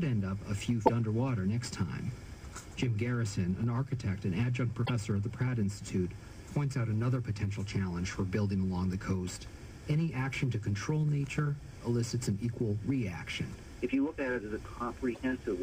end up a few feet underwater next time. Jim Garrison, an architect and adjunct professor at the Pratt Institute, points out another potential challenge for building along the coast. Any action to control nature elicits an equal reaction. If you look at it as a comprehensive